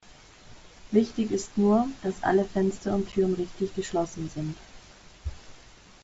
Wichtig ist nur, dass alle Fenster und Türen richtig geschlossen sind.